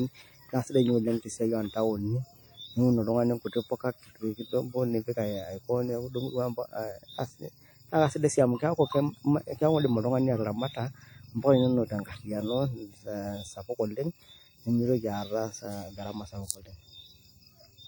Naa sidai ninye oleng te siai oo ntaoni niun oltung`ani nkuti puka ewueji kidogo. Assi naa kesidai sii amu keaku idim oltung`ani ataramata mpuka inonok te nkariyiano sapuk oleng nimitoki aata gharama sapuk oleng.